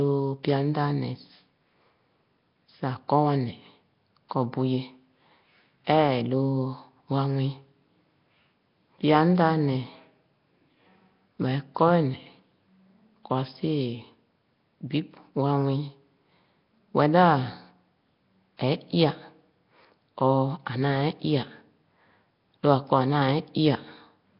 lóó pya mdaa nēē, sah ā ko wa neh ko bu ye ee lōō wa nwii. Pyw mdaanēē ba kɔ ye nah kɔ asi wéé bib wa nwii whether ee i-a or anaa ē i-a. Lo ā kɔ anaa i-a